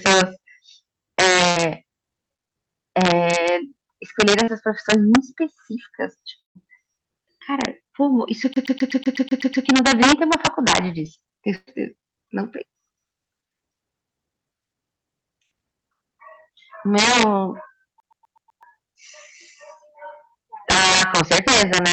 pessoas é, é, escolherem essas profissões muito específicas. Tipo, cara, como? Isso aqui não deve nem ter uma faculdade disso. Tenho certeza. Não tem. Meu. Ah, com certeza, né?